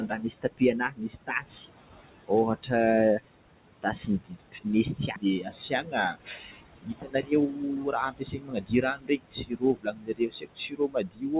nandraha nisy tapiana nisy tasy ôhatra tasin'ny didipinesy tsy regny asiagna itagnareo raha ampiasaigny magnadio rano regny sur'eau volagninjareo tsy aiko sur'eau madio